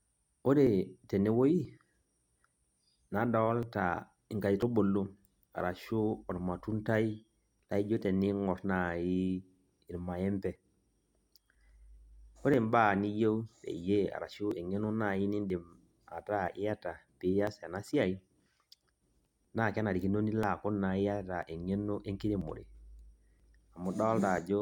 Ore tenewoi, nadolta inkaitubulu, arashu ormatuntai, laijo teniing'or naa irmaembe. Ore imbaa niyieu peyie arashu eng'eno nai nidim ataa iyata pias enasiai, naa kenarikino nilo aku naa iyata eng'eno enkiremore. Amu idolta ajo